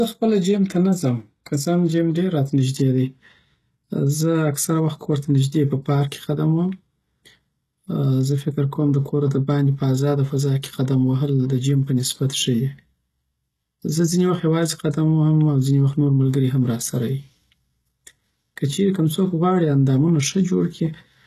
خپله جیم ته نه ځم که څه هم جیم ډیر راته نژدی دی زه اکثره وخت کورته نژدی په پارک کی قدم وهم زه فکر کوم له کوره دباندی په آزده فضاکی قدم وهل دجم په نسبت ښه دی زه ځنی وخت یوازی قدم وهم او ځینی وخت نور ملکری هم راسره وی کچیر کوم څوک غواړی اندامونه ښه جوړ کړی